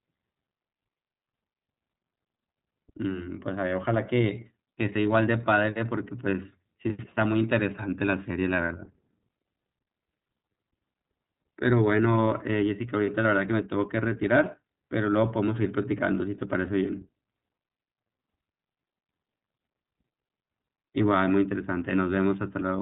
Mm, pues a ver, ojalá que, que esté igual de padre, porque pues sí está muy interesante la serie, la verdad. Pero bueno, eh, Jessica, ahorita la verdad que me tengo que retirar, pero luego podemos seguir platicando si te parece bien. Igual, muy interesante. Nos vemos. Hasta luego.